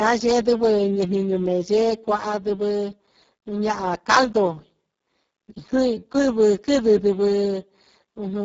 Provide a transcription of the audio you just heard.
yedengue he niño meyee kuá, ndengue ña'a caldo jin kingui kivii ngui ngué ujun